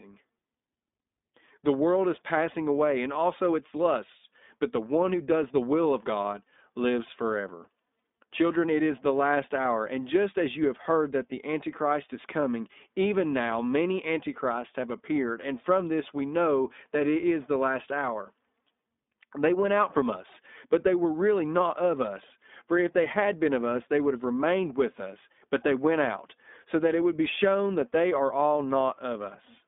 The world is passing away and also its lusts, but the one who does the will of God lives forever. Children, it is the last hour, and just as you have heard that the Antichrist is coming, even now many Antichrists have appeared, and from this we know that it is the last hour. They went out from us, but they were really not of us. For if they had been of us, they would have remained with us, but they went out, so that it would be shown that they are all not of us.